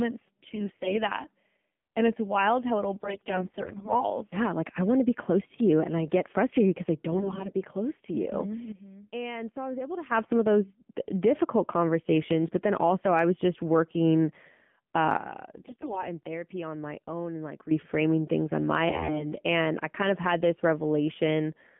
moments to say that and it's wild how it'll break down certain walls. Yeah, like I want to be close to you and I get frustrated because I don't know how to be close to you. Mm-hmm, mm-hmm. And so I was able to have some of those difficult conversations, but then also I was just working uh, just a lot in therapy on my own and like reframing things on my end. And I kind of had this revelation